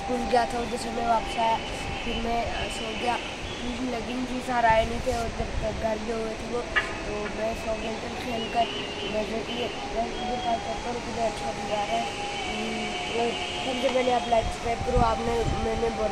school गया था उधर से मैं वापस आया फिर मैं सो गया लग सारा आए नहीं थे और जब घर जो हुए थे वो तो मैं सौ घंटे खेल कर मैंने तो कि मुझे करता हूँ अच्छा दिया है हम्म, तो फिर जब मैंने आप लाइक सब्सक्राइब करो आपने मैंने